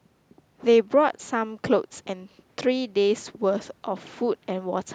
they brought some clothes and three days' worth of food and water